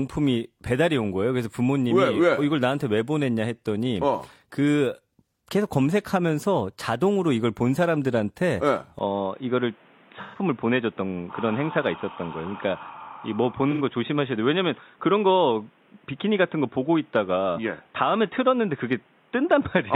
용품이 배달이 온 거예요. 그래서 부모님이 왜, 왜? 어, 이걸 나한테 왜 보냈냐 했더니 어. 그 계속 검색하면서 자동으로 이걸 본 사람들한테 네. 어 이거를 상품을 보내줬던 그런 행사가 있었던 거예요. 그러니까 이 뭐 보는 거 조심하셔야 돼요. 왜냐면 그런 거 비키니 같은 거 보고 있다가 예. 다음에 틀었는데 그게 뜬단 말이에요. 아,